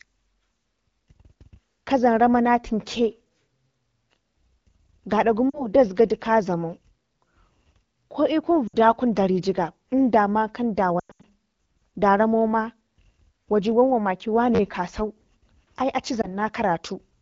kazan rama na tike gada gumo kazgadu kazamau ko i'kun vidakun dari jigab inda makan dawa nen daramo ma wada wan wa maki mane kasau ai aci dlamna karatu